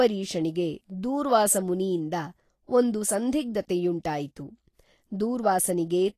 ಅಂಬರೀಷನಿಗೆ ದೂರ್ವಾಸ ಮುನಿಯಿಂದ ಒಂದು ಸಂಧಿಗ್ಧತೆ ಯುಂಟಾಯಿತು, ದೂರ್ವಾಸನಿಗೆ